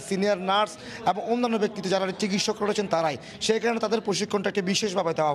senior nurse এবং অন্যান্য ব্যক্তিত্ব যারা চিকিৎসক রয়েছেন তারাই সেই কারণে তাদের প্রশিক্ষণটা একটি বিশেষভাবে দেওয়া